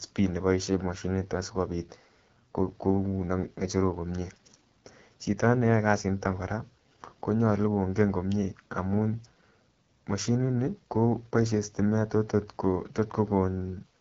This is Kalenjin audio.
speed neboisien moshinit nito asikobit kounok ngecherok komie. Chito neyoe kasit niton kora konyolu kongen komie amun moshinit ni koboisien stimet ako tot kokon